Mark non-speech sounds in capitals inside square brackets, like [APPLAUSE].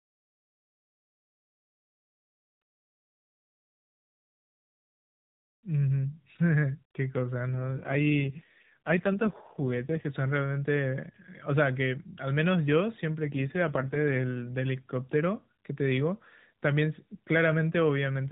Ujú. [LAUGHS] Qué cosa, ¿no? Hay, hay tantos juguetes que son realmente, o sea, que al menos yo siempre quise, aparte del, del helicóptero, que te digo, también s- claramente, obviamente,